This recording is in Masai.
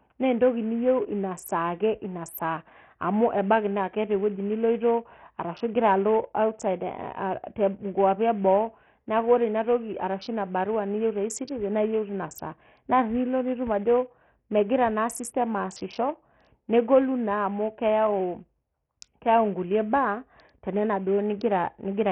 nebaiki naa inasaa, ebaiki naa keeta eniyieu nilo ebaiki niloito nkuapi eboo iyieu nilo, naa ecitizen naaji iyieu teina saa naa tenilo nidol ajo negira ina system aasisho naa kiaaku nkulie baa tenana duo nimigira